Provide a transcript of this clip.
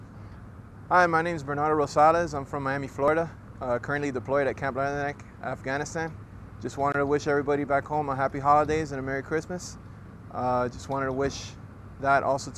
Hi, my name is Bernardo Rosales. I'm from Miami, Florida, uh, currently deployed at Camp Leatherneck, Afghanistan. Just wanted to wish everybody back home a happy holidays and a Merry Christmas. Uh, just wanted to wish that also to